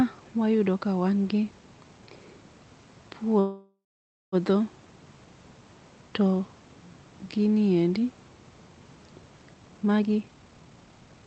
wayudo ka wan gi puodho. To gini endi magi